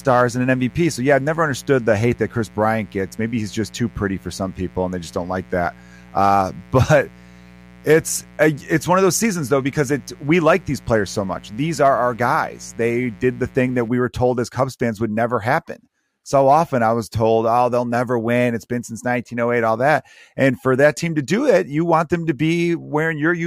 stars and an MVP. So yeah, I've never understood the hate that Kris Bryant gets. Maybe he's just too pretty for some people and they just don't like that. Uh, but it's a, uh, it's one of those seasons though because it we like these players so much. These are our guys. They did the thing that we were told as Cubs fans would never happen so often I was told, oh, they'll never win. It's been since 1908, all that. And for that team to do it, you want them to be wearing your